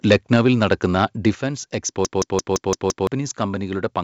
ലക്നൗവിൽ നടക്കുന്ന ഡിഫൻസ് എക്സ്പോയിലേക്ക് ജാപ്പനീസ് കമ്പനികളുടെ